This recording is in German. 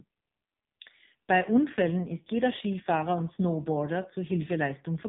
Bei Unfällen ist jeder Skifahrer und Snowboarder zur Hilfeleistung